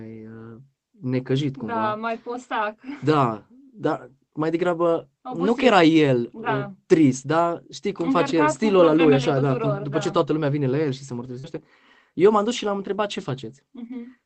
uh, necăjit da, cumva. Da, mai postac. Da, dar mai degrabă, Obusit. nu că era el da. Uh, trist, da? Știi cum Încărcat face stilul la lui, așa, da, tuturor, da, după da. ce toată lumea vine la el și se mărturisește. Eu m-am dus și l-am întrebat ce faceți. Uh-huh.